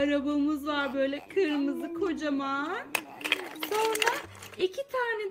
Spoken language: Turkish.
arabamız var böyle kırmızı kocaman. Sonra iki tane